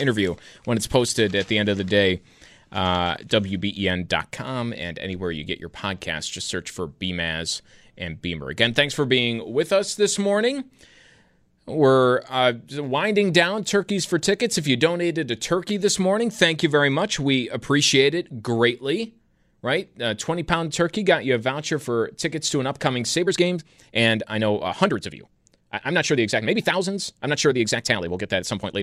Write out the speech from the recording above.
interview when it's posted at the end of the day. Uh, WBEN.com and anywhere you get your podcast, just search for Beamaz and Beamer. Again, thanks for being with us this morning. We're uh, winding down Turkeys for Tickets. If you donated a Turkey this morning, thank you very much. We appreciate it greatly, right? A uh, 20 pound turkey got you a voucher for tickets to an upcoming Sabres game. And I know uh, hundreds of you. I- I'm not sure the exact, maybe thousands. I'm not sure the exact tally. We'll get that at some point later